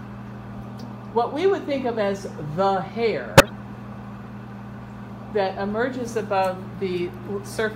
What we would think of as the hair that emerges above the surface